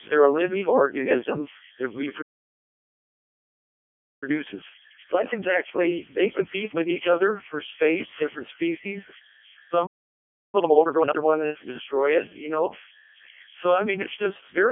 they're a living organism that reproduces. Lichens actually they compete with each other for space, different species some of them will overgrow another one and destroy it, you know? So, I mean, it's just very